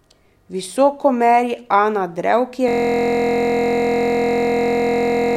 Visoko meri Ana Drev, ki je